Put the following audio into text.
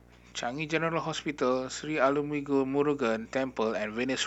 Changi General Hospital Sri Arulmigu Murugan Temple and Venus